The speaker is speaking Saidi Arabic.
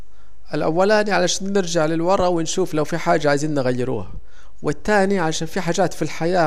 الاولاني عشان نرجعوا للوره ونشوف لو في حاجة عايزين نغيروها، والتاني عشان في حاجات في الحياة